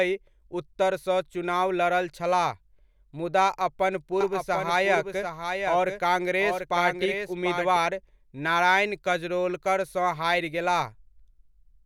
उत्तरसँ चुनाव लड़ल छलाह मुदा अपन पूर्व सहायक आओर कांग्रेस पार्टीक उम्मीदवार नारायण कजरोलकरसँ हारि गेलाह।